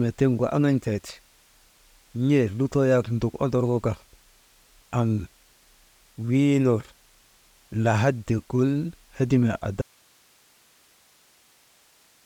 tiŋgu aŋan̰tee ti, n̰ee lutoo yak mduk ondorŋaka am wii ner, lahadi gun hedimee aday